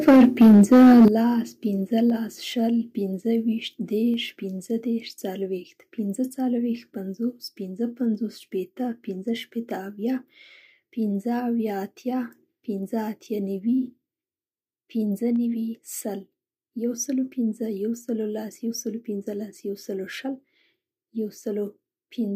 صفر پنځه لس پنځلس شل پنځه ويشت دېرش پنځه دېرش څلوېښت پنځه څلوېښت پنځوس پنځه پنځوس شپېته پنځه شپېته اويا پنځه اويا اتيا پنځه اتيا نوي پنځه نوي سل سل او پنځه سل او لس سل او پنځلس سل او شل سل او پنځه